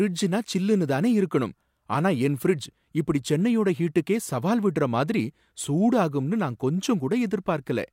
ஃபிரிட்ஜ்னா சில்லுனு தானே இருக்கணும், ஆனா என் ஃபிரிட்ஜ் இப்படி சென்னையோட ஹீட்டுக்கே சவால் விடற மாதிரி சூடாகும்னு நான் கொஞ்சங்கூட எதிர்பார்க்கல.